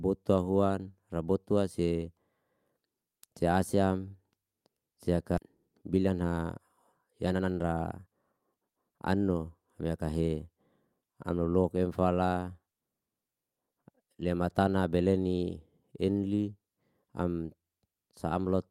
bota huan ra bot hua se asyam seaka bil yanha yana ra ano yakahe am lolok'e fala lea matana bele ni enli am sa am